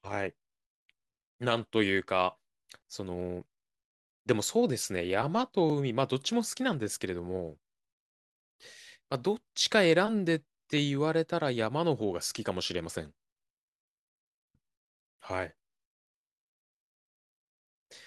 はい。なんというか、その、でもそうですね、山と海、まあどっちも好きなんですけれども、まあどっちか選んでって言われたら山の方が好きかもしれません。はい。